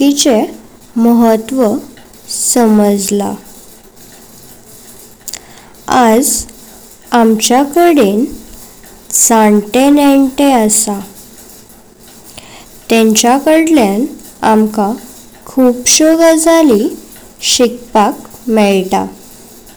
महत्वाचे समझला, आज आमचाकडेन जाणते नेन्ते असा तेंच कडल्यांनी आमका खुबशो गजाली शिकपाक मेळता.